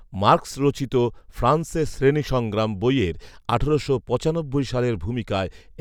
marks রচিত ‘ফ্রান্সে শ্রেণীসংগ্রাম’ বইয়ের আঠারোশো পঁচানব্বই সালের ভূমিকায়